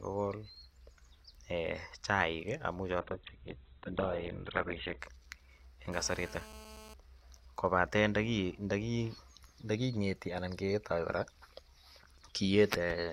ko chaiik amu chotok che tindak rapisiek eng' kasaritak kopate nda king'eti anan ketai kora kieet